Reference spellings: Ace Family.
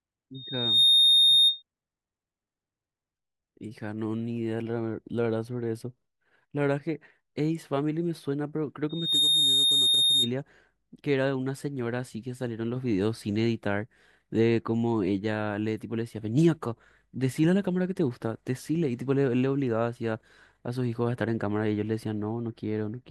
hija, hija, no, ni idea la, ver- la verdad sobre eso. La verdad que Ace Family me suena, pero creo que me estoy confundiendo con otra familia. que era de una señora así que salieron los videos sin editar, de cómo ella le, tipo, le decía, vení acá, decile a la cámara que te gusta, decile, y tipo le, le obligaba así a, a sus hijos a estar en cámara y ellos le decían, no, no quiero, no